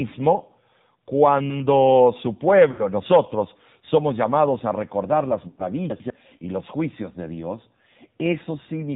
cuando su pueblo, nosotros, somos llamados a recordar las maravillas y los juicios de Dios, eso